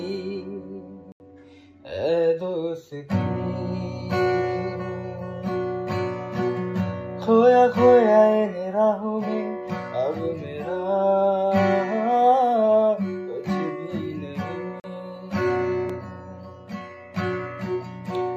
ए दोस्ती खोया खोया इन राहों में अब मैं